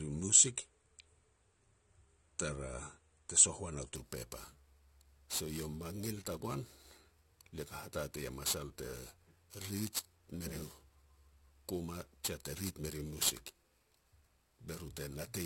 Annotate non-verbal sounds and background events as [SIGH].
ru music [UNINTELLIGIBLE] te soh ua nou turu pepa. So iau u mangil tagoan lia ka hatatei a masal te rit me riu kuma jia te rit me riu music, be ru te natei